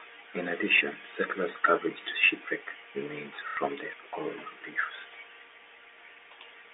In addition, settlers scavenged shipwreck remains from the coral reefs.